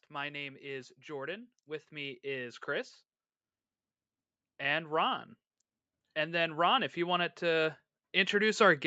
My name is Jordan. With me is Chris and Ron. And then, Ron, if you wanted to introduce our